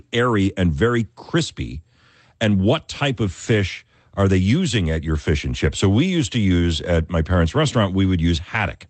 airy and very crispy. And what type of fish are they using at your fish and chips? So we used to use at my parents' restaurant, we would use haddock.